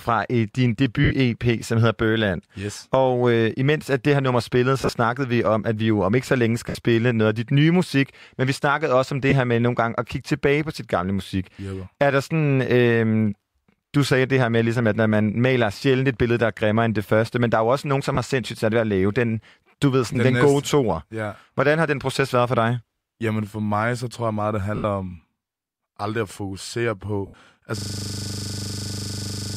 fra øh, din debut-EP, som hedder Bøland. Yes. Og øh, imens at det her nummer spillede, så snakkede vi om, at vi jo om ikke så længe skal spille noget af dit nye musik, men vi snakkede også om det her med nogle gange at kigge tilbage på sit gamle musik. Yep. Er der sådan øh, du sagde det her med, ligesom, at når man maler sjældent et billede, der er grimmere end det første, men der er jo også nogen, som har sindssygt sat ved at lave den, du ved, sådan, den, den næste, gode toer. Ja. Hvordan har den proces været for dig? Jamen for mig, så tror jeg meget, det handler om aldrig at fokusere på. Altså hvis